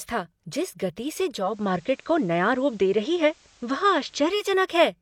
जिस गति से जॉब मार्केट को नया रूप दे रही है, वह आश्चर्यजनक है।